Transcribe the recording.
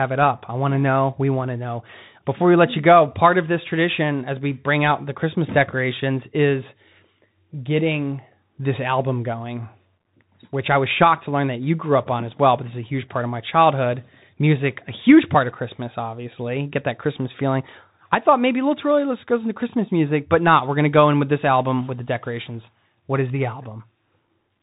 have it up? I want to know. We want to know. Before we let you go, part of this tradition as we bring out the Christmas decorations is getting this album going, which I was shocked to learn that you grew up on as well. But this is a huge part of my childhood. Music, a huge part of Christmas, obviously. Get that Christmas feeling. I thought maybe a little too early, let's go into Christmas music, but not. We're going to go in with this album with the decorations. What is the album?